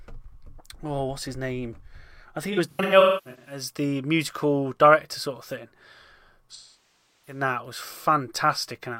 mm. oh, what's his name? I think it was Danny Elfman as the musical director sort of thing. that was fantastic and